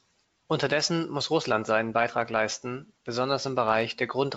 Unterdessen muss Russland seinen Beitrag leisten, besonders im Bereich der